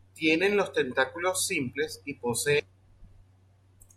Tienen los tentáculos simples y poseen